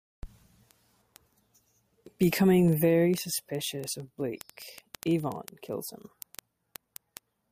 Becoming very suspicious of Blake, Avon kills him.